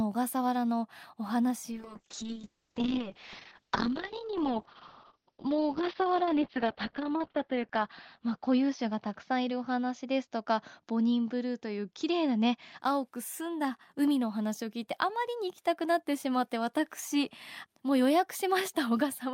の小笠原のお話を聞いてあまりにももう小笠原熱が高まったというか、まあ、固有種がたくさんいるお話ですとかボニンブルーという綺麗なね青く澄んだ海のお話を聞いてあまりに行きたくなってしまって私もう予約しました小笠